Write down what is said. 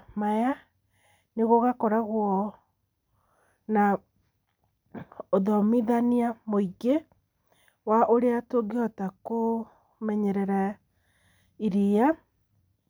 maya, nĩ gũgakoragwo na ũthomithania mũingĩ, wa ũrĩa tũngĩhota kũmenyerera iria